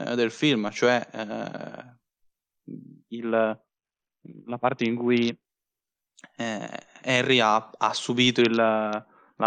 eh, del film, cioè eh, il, la parte in cui eh, Harry ha, ha subito il, la